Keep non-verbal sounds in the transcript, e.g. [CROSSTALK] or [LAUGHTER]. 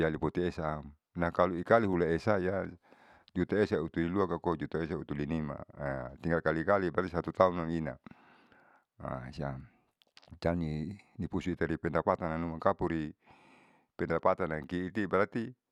Iyali potuesa am nakalo ikaali hulaesam ya juta esa utulilua juta esa utulinima tinggal kali kali pasirhatutua namnima hasiam [NOISE] siamni ipusu itari pendapatan nanuma kapuri pendapatan nakiiti tati berati